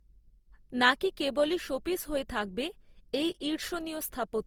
না কি কেবলই শোপিস হয়ে থাকবে এই ঈর্ষণীয় স্থাপত্য